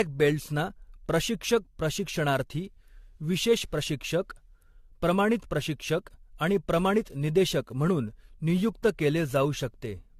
बेल्ट्सना प्रशिक्षक प्रशिक्षणार्थी, विशेष प्रशिक्षक, प्रमाणित प्रशिक्षक आणि प्रमाणित निदेशक म्हणून नियुक्त केले जाऊ शकते.